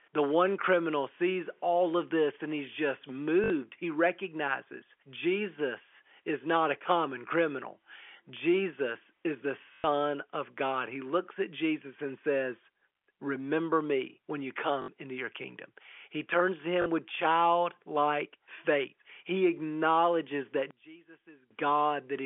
The one criminal sees all of this and he's just moved. He recognizes Jesus is not a common criminal. Jesus is the Son of God. He looks at Jesus and says, Remember me when you come into your kingdom. He turns to him with childlike faith. He acknowledges that Jesus is God, that